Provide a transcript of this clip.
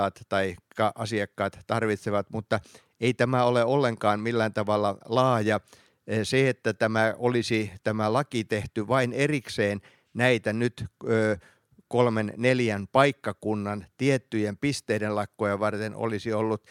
tai asiakkaat tarvitsevat, mutta ei tämä ole ollenkaan millään tavalla laaja. Se, että tämä olisi tämä laki tehty vain erikseen näitä nyt kolmen neljän paikkakunnan tiettyjen pisteiden lakkoja varten olisi ollut